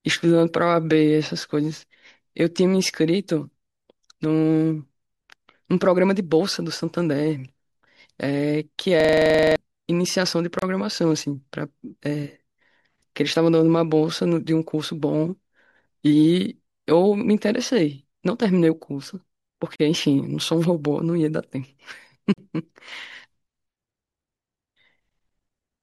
estudando para o OAB, essas coisas, eu tinha me inscrito num, num programa de bolsa do Santander, é, que era iniciação de programação, assim, pra, é, que eles estavam dando uma bolsa no- de um curso bom e eu me interessei. Não terminei o curso, porque, enfim, não sou um robô, não ia dar tempo.